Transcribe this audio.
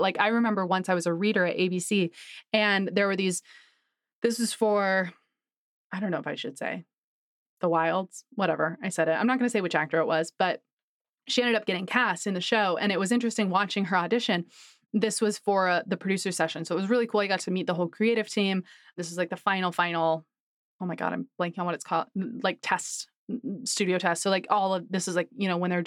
like I remember once I was a reader at ABC and there were these this is for I don't know if I should say the wilds, whatever. I said it. I'm not going to say which actor it was, but she ended up getting cast in the show and it was interesting watching her audition this was for uh, the producer session. So it was really cool. I got to meet the whole creative team. This is like the final, final. Oh my god, I'm blanking on what it's called. Like test studio test. So like all of this is like you know when they're